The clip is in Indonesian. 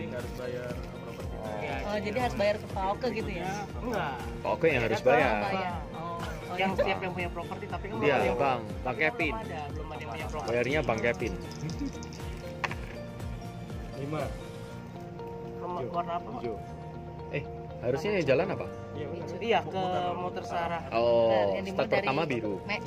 Jadi harus bayar properti oh. oh, jadi harus bayar ke Pak gitu ya? Enggak. Oke yang harus bayar. Oh, yang setiap yang punya properti tapi kan belum iya, ada yang Bang, Bang Kevin. Belum ada yang punya properti. Bayarnya Bang Kevin. lima warna apa? Hijau. Eh, harusnya yang jalan apa? Iya, iya ke motor Sarah. Ah. Oh, nah, start pertama biru.